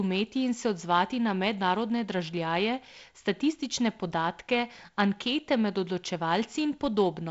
razumeti in se odzivati na mednarodne dražljaje, statistične podatke, ankete med odločevalci in podobno?